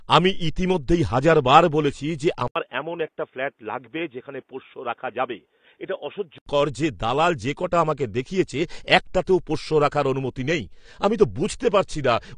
আমি ইতিমধ্যেই হাজারবার বলেছি যে আমার এমন একটা ফ্ল্যাট লাগবে যেখানে পোষ্য রাখা যাবে। এটা অসহ্যকর যে দালাল যে কটা আমাকে দেখিয়েছে একটাতেও পোষ্য রাখার অনুমতি নেই। আমি তো বুঝতে পারছি না